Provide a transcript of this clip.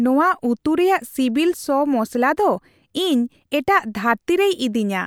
ᱱᱚᱶᱟ ᱩᱛᱩ ᱨᱮᱭᱟᱜ ᱥᱤᱵᱤᱞ ᱥᱚ ᱢᱚᱥᱞᱟ ᱫᱚ ᱤᱧ ᱮᱴᱟᱜ ᱫᱷᱟᱹᱨᱛᱤ ᱨᱮᱭ ᱤᱫᱤᱧᱟ ᱾